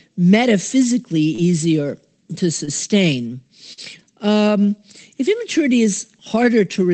metaphysically easier to sustain. Um, if immaturity is harder to